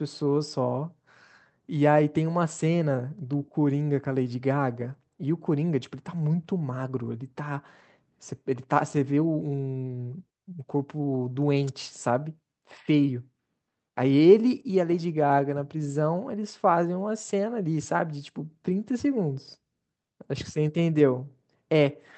pessoas só. E aí tem uma cena do Coringa com a Lady Gaga. E o Coringa, tipo, ele tá muito magro. Ele tá. Você, ele tá, você vê o- um, um corpo doente, sabe? Feio. Aí ele e a Lady Gaga na prisão, eles fazem uma cena ali, sabe? De tipo 30 segundos. Acho que você entendeu. É.